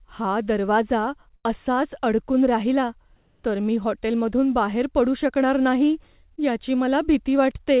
हा दरवाजा असाच अडकून राहिला तर मी हॉटेलमधून बाहेर पडू शकणार नाही याची मला भीती वाटते.